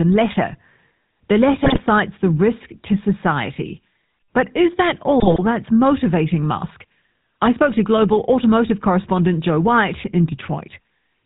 letter. The letter cites the risk to society. But is that all that's motivating Musk? I spoke to global automotive correspondent Joe White in Detroit.